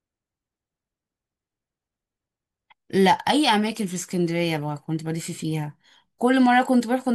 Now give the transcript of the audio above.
لا أي أماكن في اسكندرية بقى كنت بلف فيها كل مرة كنت بروح كنت